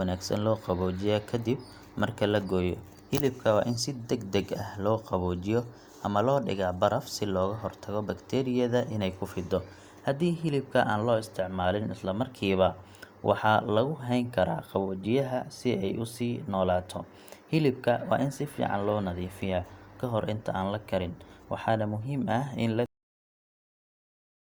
wanaagsan loo qaboojiyaa kadib marka la gooyo. Hilibka waa in si degdeg ah loo qaboojiyo ama loo dhigaa baraf si looga hortago bakteeriyada inay ku fiddo. Haddii hilibka aan loo isticmaalin isla markiiba, waxaa lagu hayn karaa qaboojiyaha si ay u sii noolaato. Hilibka waa in si fiican loo nadiifiyaa ka hor inta aan la karin, waxaana muhiim ah in la